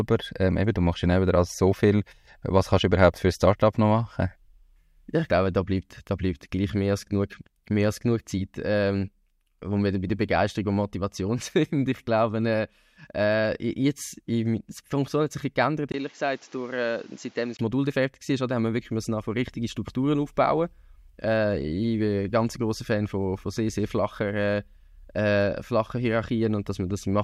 Ähm, eben, du machst ja neben also so viel. Was kannst du überhaupt für ein Startup noch machen? ich glaube, da bleibt, da bleibt gleich mehr als genug, mehr als genug Zeit, ähm, wo wir dann bei der Begeisterung und Motivation sind. Ich glaube, äh, äh, jetzt die Funktion hat sich ein geändert, ehrlich gesagt, durch, äh, seitdem das Modul fertig war. Da haben wir wirklich müssen von richtige Strukturen aufbauen. Äh, ich bin ein ganz großer Fan von, von sehr, sehr flacher, äh, äh flacher Hierarchien und dass wir das machen.